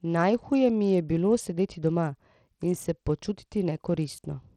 Najhuje mi je bilo sedeti doma in se počutiti nekoristno.